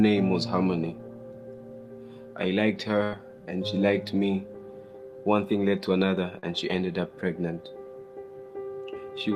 name was Harmony. I liked her and she liked me. One thing led to another and she ended up pregnant. She